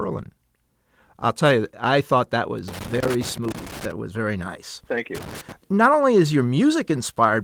Furlan. I'll tell you, I thought that was very smooth. That was very nice. Thank you. Not only is your music inspired